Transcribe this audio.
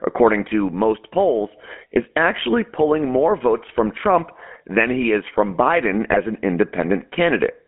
according to most polls, is actually pulling more votes from Trump than he is from Biden as an independent candidate.